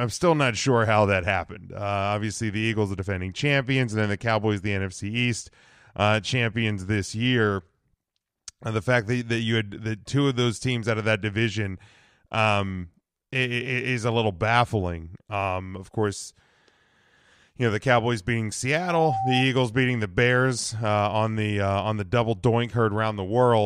am still not sure how that happened. Uh, obviously, the Eagles, the defending champions, and then the Cowboys, the NFC East uh, champions this year. And the fact that, that you had the two of those teams out of that division um, is, a little baffling. Um, of course, you know the Cowboys beating Seattle, the Eagles beating the Bears uh, on the uh, on the double doink heard around the world,